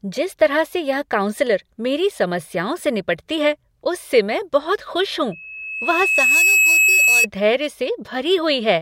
जिस तरह से यह काउंसलर मेरी समस्याओं से निपटती है उससे मैं बहुत खुश हूँ। वह सहानुभूति और धैर्य से भरी हुई है।